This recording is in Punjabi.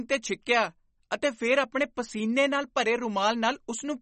'ਤੇ ਛਿੱਕਿਆ ਅਤੇ ਫਿਰ ਆਪਣੇ ਪਸੀਨੇ ਨਾਲ ਭਰੇ ਰੁਮਾਲ ਨਾਲ ਉਸ ਨੂੰ